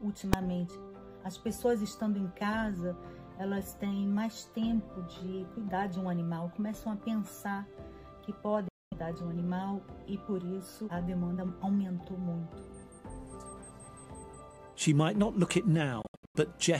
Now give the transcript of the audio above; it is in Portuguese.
ultimamente. As pessoas estando em casa, elas têm mais tempo de cuidar de um animal, começam a pensar que podem cuidar de um animal e por isso a demanda aumentou muito. She might not look it now, but Jess